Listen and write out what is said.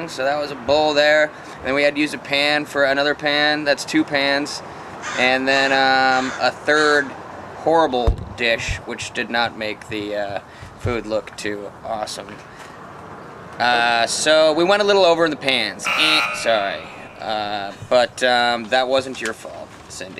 so that was a bowl there. And then we had to use a pan for another pan, that's two pans. And then um, a third horrible dish, which did not make the uh, food look too awesome. Uh, so we went a little over in the pans. Eh, sorry. Uh, but um, that wasn't your fault, Cindy.